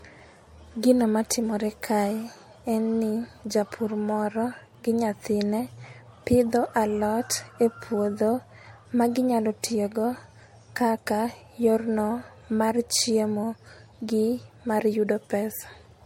Gino matimore kae en ni japur moro gi nyathine pidho alot e puodho ma ginyalo tiyo go kaka yorno mar chiemo gi mar yudo pesa